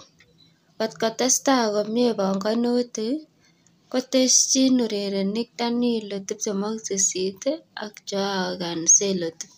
Kotkotrstai komnye panganutik, koteschin urerenik Danilo 28, ak Joao Cancelo,